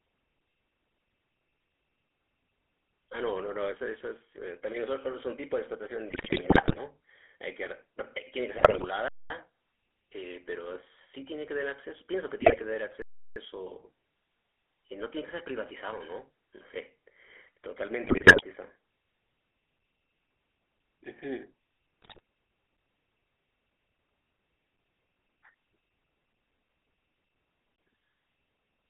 Ah, no, no, no, eso, eso es, eh, también es, otro- es un tipo de explotación indiscriminada, ¿no? Hay que, re- tiene que ser regulada, eh, pero sí tiene que tener acceso, pienso que tiene que tener acceso Y no tiene que ser privatizado, ¿no? No sé, totalmente privatizado. Ujú,